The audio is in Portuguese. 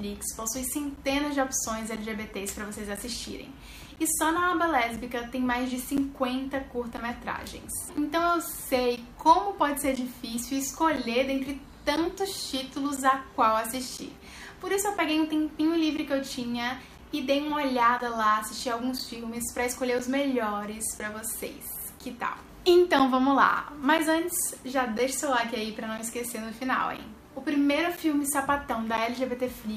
possui centenas de opções LGBTs para vocês assistirem e só na aba lésbica tem mais de 50 curta-metragens. Então eu sei como pode ser difícil escolher dentre tantos títulos a qual assistir. Por isso eu peguei um tempinho livre que eu tinha e dei uma olhada lá, assisti alguns filmes para escolher os melhores para vocês. Que tal? Então vamos lá. Mas antes, já deixa o seu like aí para não esquecer no final, hein? O primeiro filme sapatão da LGBT Flix